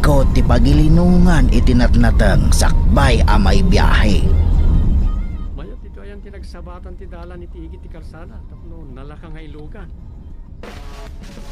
ti pagilinungan itinatnatang sakbay amay biyahe. Mayat ito ayan ti nagsabatan ti dalan iti igit ti kalsada tapno nalaka nga ilugan.